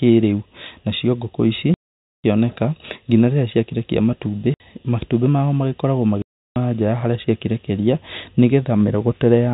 kĩrĩu. Nacio ngũkũ ici ĩgakĩoneka nginya rĩrĩa ciakĩrekia matumbĩ, matumbĩ mao magĩkoragwo magĩkiuma nja ya harĩa ciakĩrekeria nĩgetha mĩrogotere